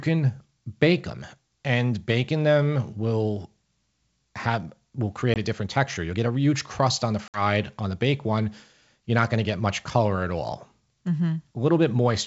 can bake them, and baking them will have will create a different texture. You'll get a huge crust on the fried, on the baked one. You're not going to get much color at all mm-hmm. a little bit moister,